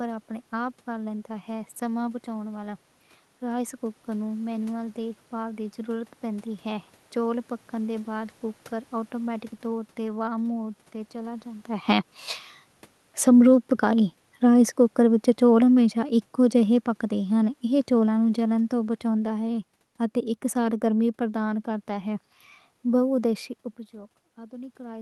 اپنے آپ پاٙؤندا ہے۔ سماں بچاؤن والا رائس کوکر نوں مینول دیکھ بھال دی لوڑ نہیں پَندی۔ چاول پَکّن دے بعد کوکر آٹومیٹک طور تے وارم موڈ تے چلا جاندا ہے۔ سَمرُوپ پکائی وِچ رائس کوکر وِچ چاول ہمیشہ اِکو جہے پَکدے ہن۔ ایہہ چاول نوں جلّن توں بچاؤندا ہے۔ اتے اِکسار گرمی پردان کردا ہے۔ بہو-اُپیوگ اَدھونِک رائس